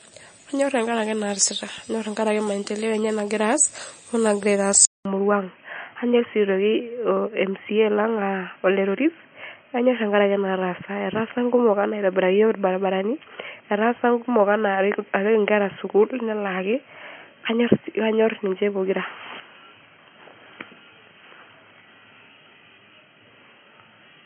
,kanyor tenkaraki inaasita . Kanyor tenkaraki maendeleo enye nagira aas , onaagira aitaas emurua ang. Anyor sii aitoki , mca lang aa ole toris , kanyor tenkaraki inaataasa. Etaasa nkumok anaa aitobiraki iyiook irbaribarani , etaasa nkumok anaa apik inkera sukuul , nelaaki, kanyor ninche pokira .